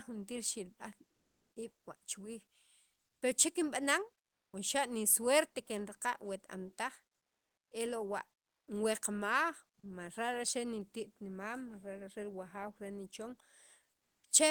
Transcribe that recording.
juntir xib'b'al wa' chuwiij pero che kinb'anan xa' nisuerte kenraqa' weta am taj elowa' weqmaj mara' xa' nitit nimam wuxu' re wujaw re nichon che